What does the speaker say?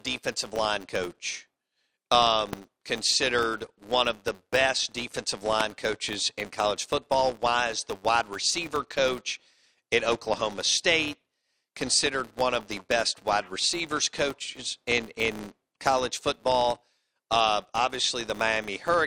defensive line coach um considered one of the best defensive line coaches in college football? Why is the wide receiver coach at Oklahoma State, considered one of the best wide receivers coaches in in college football. Uh, obviously, the Miami